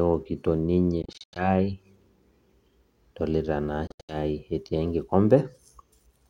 neokito ninye shai adolita naa shai etii enkikombe